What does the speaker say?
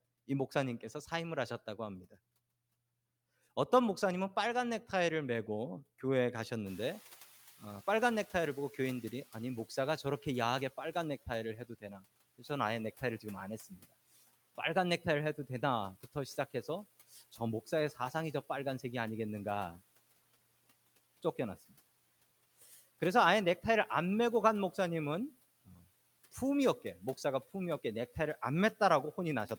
이 목사님께서 사임을 하셨다고 합니다. 어떤 목사님은 빨간 넥타이를 메고 교회에 가셨는데 어, 빨간 넥타이를 보고 교인들이 아니 목사가 저렇게 야하게 빨간 넥타이를 해도 되나? 저는 아예 넥타이를 지금 안 했습니다. 빨간 넥타이를 해도 되나부터 시작해서 저 목사의 사상이 저 빨간색이 아니겠는가 쫓겨났습니다. 그래서 아예 넥타이를 안 메고 간 목사님은 어, 품이 없게 목사가 품이 없게 넥타이를 안 맸다라고 혼이 나셨다고